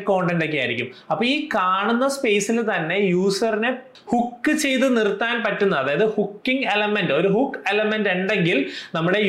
content ഒക്കെ ആയിരിക്കും അപ്പോൾ ഈ കാണുന്ന സ്പേസിൽ തന്നെ യൂസറിനെ ഹുക്ക് ചെയ്ത് നിർത്താൻ പറ്റുന്ന അതായത് ഹുക്കിംഗ് എലമെന്റ് ഒരു ഹുക്ക് എലമെന്റ് ഉണ്ടെങ്കിൽ നമ്മുടെ